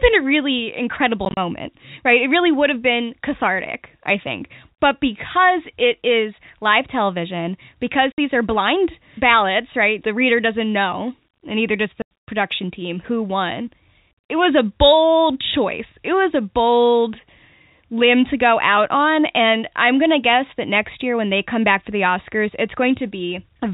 been a really incredible moment, right? It really would have been cathartic, I think. But because it is live television, because these are blind ballots, right? The reader doesn't know, and neither does the production team who won. It was a bold choice. It was a bold limb to go out on. And I'm going to guess that next year, when they come back for the Oscars, it's going to be a